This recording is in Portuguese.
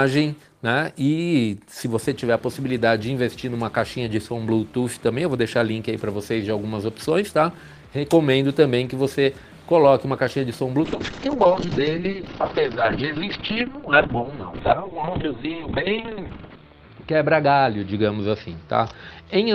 né? E se você tiver a possibilidade de investir numa caixinha de som Bluetooth também, eu vou deixar link aí para vocês de algumas opções, tá? Recomendo também que você coloque uma caixinha de som Bluetooth, porque o áudio dele, apesar de existir, não é bom não, tá? Um áudiozinho bem quebra-galho, digamos assim, tá? Em